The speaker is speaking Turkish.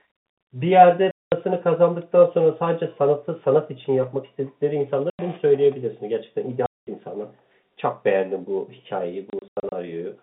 bir yerde parasını kazandıktan sonra sadece sanatı sanat için yapmak istedikleri insanlara bunu söyleyebilirsin. Gerçekten idealist insanlar. Çok beğendim bu hikayeyi, bu senaryoyu,